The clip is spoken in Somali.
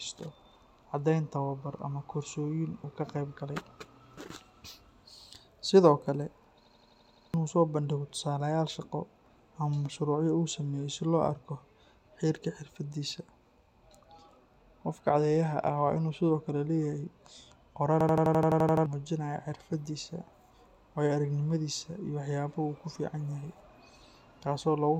haysto caddeyn tababar ama koorsooyin uu ka qaybgalay. Sidoo kale, uu soo bandhigo tusaalayaal shaqo ama mashruucyo uu sameeyay si loo arko heerka xirfadiisa. Qofka codeyaha ah waa inuu sidoo kale leeyahay qoraal muujinaya xirfadiisa, waayo-aragnimadiisa iyo waxyaabaha uu ku fiican yahay, taasoo loogu